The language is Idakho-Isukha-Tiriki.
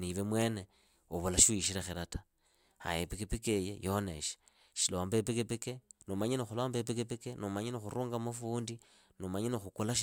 Niive mwene uvula sha wiisherekhela ta. Haya ipikipikiiyi yoonekhe, lomba ipikipiki, nuumanye ni khulomba ipikipiki, nuumanye ni kurunga mufundi. niumanye ni khukula